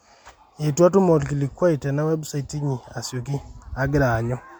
eitu atum olkilikuai tena website inyi asioki ,angira aanyu